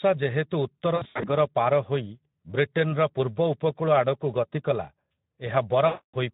ଯେହେତୁ ଉତ୍ତର ସାଗର ପାର ହୋଇ ବ୍ରିଟେନର ପୂର୍ବ ଉପକୂଳ ଆଡ଼କୁ ଗତିକଲା, ଏହା ବରଫ ହୋଇ